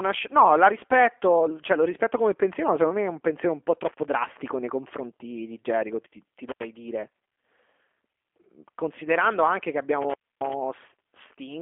Sc- no, la rispetto. Cioè, lo rispetto come pensiero, ma secondo me è un pensiero un po' troppo drastico nei confronti di Jericho, ti, ti dovrei dire. Considerando anche che abbiamo Sting,